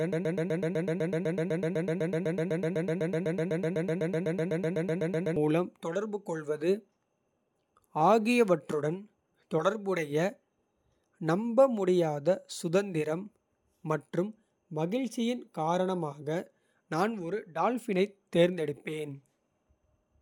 மூலம் தொடர்புகொள்வது ஆகியவற்றுடன். தொடர்புடைய நம்பமுடியாத சுதந்திரம் மற்றும் மகிழ்ச்சியின். காரணமாக நான் ஒரு டால்பினைத் தேர்ந்தெடுப்பேன்.